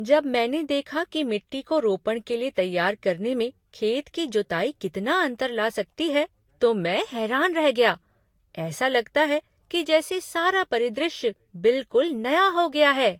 जब मैंने देखा कि मिट्टी को रोपण के लिए तैयार करने में खेत की जुताई कितना अंतर ला सकती है तो मैं हैरान रह गया। ऐसा लगता है कि जैसे सारा परिदृश्य बिलकुल नया हो गया है!